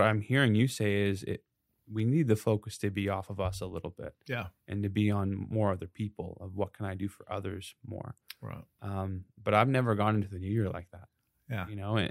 I'm hearing you say is it, we need the focus to be off of us a little bit, yeah, and to be on more other people of what can I do for others more, right? Um, but I've never gone into the new year like that, yeah, you know, and,